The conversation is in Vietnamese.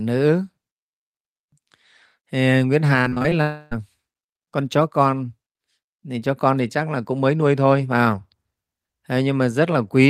nữ Nguyễn Hà nói là con chó con thì chó con thì chắc là cũng mới nuôi thôi vào thế nhưng mà rất là